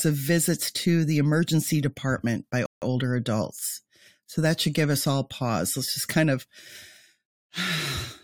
of visits to the emergency department by older adults. So that should give us all pause. Let's just kind of